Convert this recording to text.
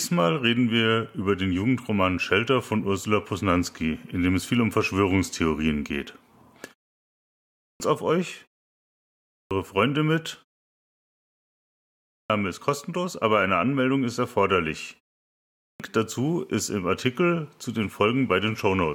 Diesmal reden wir über den Jugendroman Shelter von Ursula Posnanski, in dem es viel um Verschwörungstheorien geht. uns auf euch, eure Freunde mit. Teilnahme ist kostenlos, aber eine Anmeldung ist erforderlich. Link dazu ist im Artikel zu den Folgen bei den Show